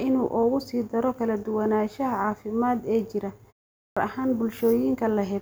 inuu uga sii daro kala duwanaanshiyaha caafimaad ee jira, ahaan bulshooyinka la